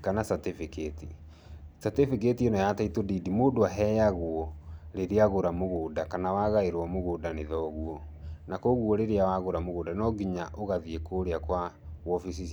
kana certificate. Certificate ĩno ya Title Deed mũndũ aheagwo rĩrĩa agũra mũgũnda. Kana wagaĩrwo mũgũnda nĩ thoguo. Na kũguo rĩrĩa wagũra mũgũnda, no nginya ũgathiĩ kũũrĩa kwa wobici